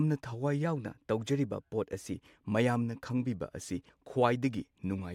ꯌꯥꯝꯅ ꯊꯋꯥꯏ ꯌꯥꯎꯅ ꯇꯧꯖꯔꯤꯕ ꯄꯣꯠ ꯑꯁꯤ ꯃꯌꯥꯝꯅ ꯈꯪꯕꯤꯕ ꯑꯁꯤ ꯈ꯭ꯋꯥꯏꯗꯒꯤ ꯅꯨꯉꯥꯏꯕ